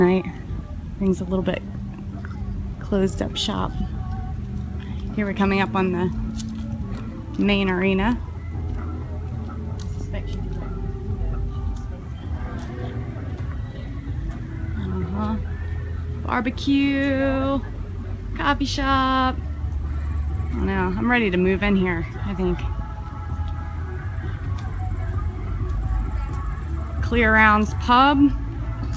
night. Things a little bit closed up shop. Here we're coming up on the main arena. Uh -huh. Barbecue, coffee shop. I don't know, I'm ready to move in here, I think. Clear Rounds Pub.